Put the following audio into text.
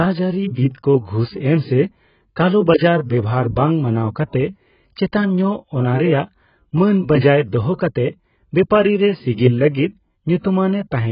ᱨᱟᱡᱽᱟᱨᱤ ᱵᱤᱫ ᱠᱚ ᱜᱷᱩᱥ ᱮᱢ ᱥᱮ ᱠᱟᱞᱳᱵᱟᱡᱟᱨ ᱵᱮᱣᱦᱟᱨ ᱵᱟᱝ ᱢᱟᱱᱟᱣ ᱠᱟᱛᱮ ᱪᱮᱛᱟᱱᱧᱚᱜ ᱚᱱᱟᱨᱮᱭᱟᱜ ᱢᱟᱱ ᱵᱟᱹᱡᱟᱹᱭ ᱫᱚᱦᱚ ᱠᱟᱛᱮ ᱵᱮᱯᱟᱨᱤ ᱨᱮ ᱥᱤᱜᱤᱞ ᱞᱟᱹᱜᱤᱫ ᱧᱩᱛᱩᱢᱟᱱᱼᱮ ᱛᱟᱦᱮᱸ